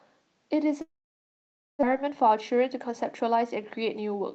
IT is environment for our children to conceptualise and create new